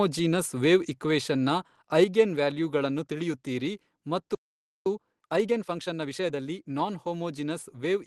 homogeneous wave equation ನ eigenvalue ಗಳನ್ನು ತಿಳಿಯುತ್ತೀರಿ ಮತ್ತು ಐಗೆನ್ ಫಂಕ್ಷನ್ ನ ವಿಷಯದಲ್ಲಿ ನಾನ್ ಹೋಮೋಜಿನಸ್ ವೇವ್